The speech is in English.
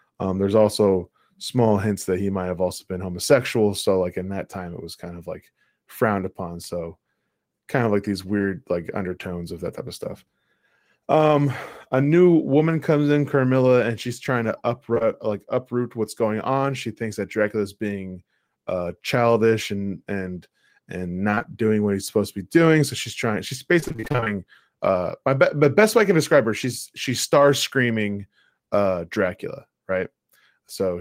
Um, there's also small hints that he might have also been homosexual. So like in that time, it was kind of like frowned upon. So kind of like these weird like undertones of that type of stuff. Um, a new woman comes in, Carmilla, and she's trying to uproot like uproot what's going on. She thinks that Dracula's being uh childish and and and not doing what he's supposed to be doing. So she's trying. She's basically becoming uh my be- the best way I can describe her. She's she's star screaming uh Dracula, right? So